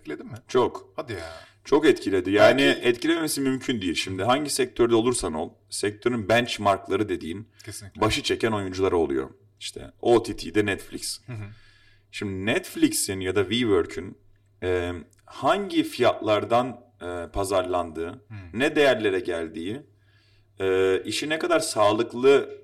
etkiledi mi? Çok. Hadi ya. Çok etkiledi. Yani Belki... etkilememesi mümkün değil. Şimdi hangi sektörde olursan ol, sektörün benchmarkları dediğin Kesinlikle. başı çeken oyuncuları oluyor. İşte OTT'de Netflix. Hı hı. Şimdi Netflix'in ya da WeWork'ün e, hangi fiyatlardan e, pazarlandığı, hı. ne değerlere geldiği, e, işi ne kadar sağlıklı